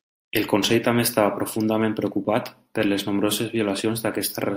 El Consell també estava profundament preocupat per les nombroses violacions d'aquesta